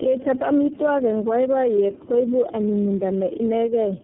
Kechop amitwogik eng boiboiyet koipu anyinyindo ne inegei